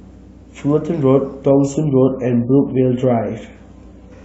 Fullerton Road Thong Soon Road and Brookvale Drive